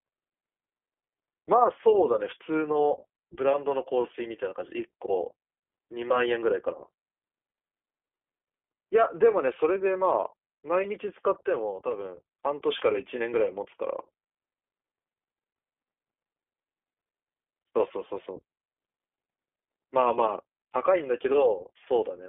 まあそうだね。普通のブランドの香水みたいな感じで1個2万円ぐらいかな。いや、でもね、それでまあ、毎日使っても多分半年から1年ぐらい持つから。そうそうそうそう。まあまあ、高いんだけど、そうだね。